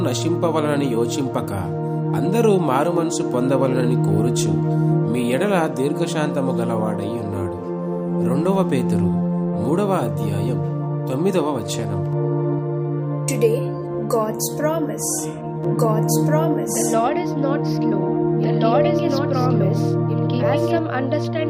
నశింపవలనని యోచింపక అందరూ మారు మనసు పొందవలనని కోరుచు మీ ఎడల దీర్ఘశాంతము గలవాడై ఉన్నాడు రెండవ పేతురు మూడవ అధ్యాయం తొమ్మిదవ వచనం Today, God's promise. The Lord is not slow in keeping his promise, as some understand